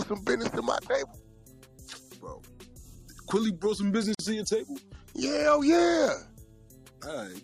some business to my table, bro. Quilly brought some business to your table. Yeah, oh yeah. Alright,